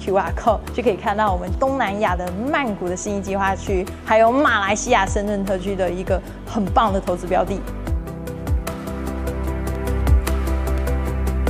QR code 就可以看到我们东南亚的曼谷的新一计划区，还有马来西亚深圳特区的一个很棒的投资标的。